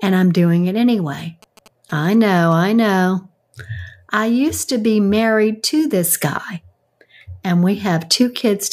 and I'm doing it anyway. I know, I know. I used to be married to this guy, and we have two kids